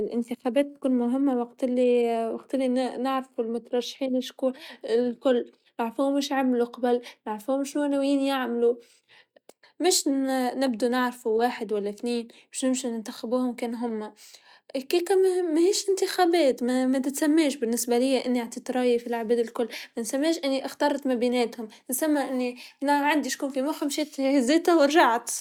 الإنتخابات تكون مهمه الانتخابات وقت ليا- وقت لنعرفو المترشحين شكون الكل، نعرفوهم واش عملو من قبل نعرفوهم شو و وين يعملو، مش نبدو نعرفو واحد ولا ثنين بش ننتاخبوهم كان هوما، كيكون مهم مش الإنتخابات ما متتسماس بالنسبه ليا أنا راح تتريف في لعباد الكل، ما تتسماش أني راح أختار في ما بيناتهم، تتسمى عندي شكوكي مخ مشيت هزيتها و رجعت.